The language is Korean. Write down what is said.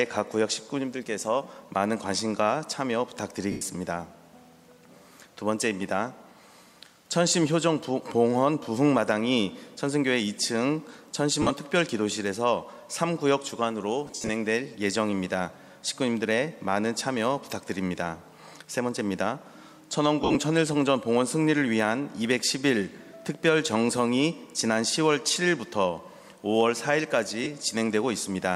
각 구역 식구님들께서 많은 관심과 참여 부탁드리겠습니다. 두 번째입니다. 천심 효정 봉헌 부흥마당이 천승교회 2층 천심원 특별기도실에서 3구역 주관으로 진행될 예정입니다. 식구님들의 많은 참여 부탁드립니다. 세 번째입니다. 천원궁 천일성전 봉헌 승리를 위한 210일 특별 정성이 지난 10월 7일부터 5월 4일까지 진행되고 있습니다.